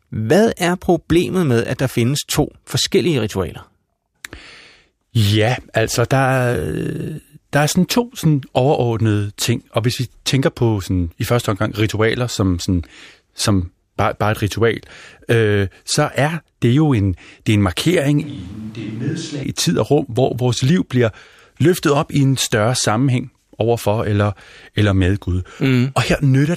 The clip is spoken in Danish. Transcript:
Hvad er problemet med, at der findes to forskellige ritualer? Ja, altså der, der er sådan to sådan overordnede ting, og hvis vi tænker på sådan, i første omgang ritualer som, sådan, som bare, bare et ritual, øh, så er det jo en, det er en markering, i, det er et nedslag i tid og rum, hvor vores liv bliver løftet op i en større sammenhæng overfor eller, eller med Gud. Mm. Og her nytter